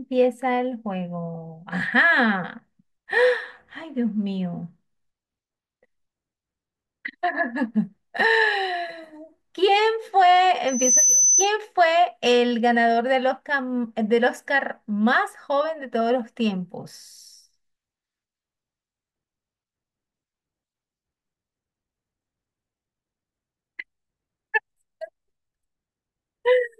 empieza el juego. Ajá. Ay, Dios mío. ¿Quién fue, empiezo yo, quién fue el ganador del Oscar, del Oscar más joven de todos los tiempos?